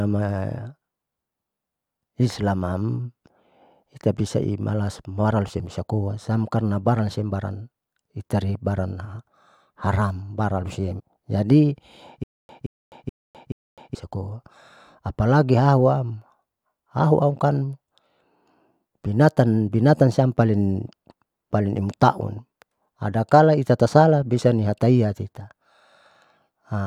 anama islamam tabisa imala baran loibisakoa apalagihahuan hahuam kan binatan binatan siam paling paling imutaua adakala itatasala bisa nihataiata